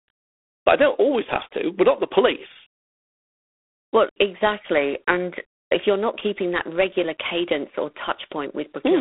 but I don't always have to. We're not the police. Well, exactly. And if you're not keeping that regular cadence or touch point with hmm. procurement,